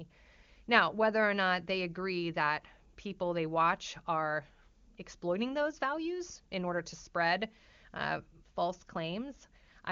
Now, whether or not they agree that people they watch are exploiting those values in order to spread uh, false claims.